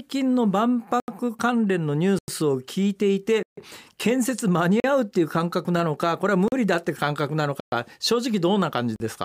近の万博関連のニュースを聞いていて、建設間に合うっていう感覚なのか、これは無理だって感覚なのか、正直どんな感じです